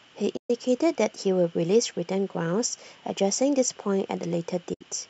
he indicated that he would release written grounds addressing this point at A later date